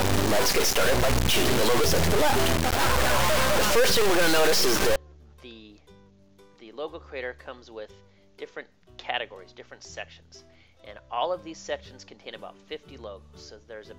let's get started by choosing a logo set to the left. The first thing we're going to notice is that the, the logo creator comes with different categories, different sections. And all of these sections contain about 50 logos, so there's